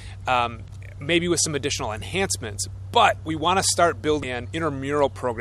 Um, maybe with some additional enhancements. But we want to start building an intramural program